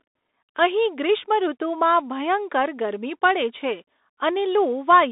અહીં ગ્રીષ્મઋતુમાં ભયંકર ગરમી પડે છે અને લૂ વાય